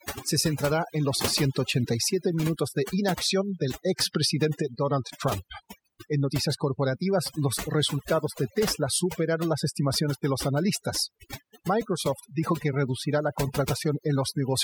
Se centrará en los 187 minutos de inacción del expresidente Donald Trump. En noticias corporativas, los resultados de Tesla superaron las estimaciones de los analistas. Microsoft dijo que reducirá la contratación en los negocios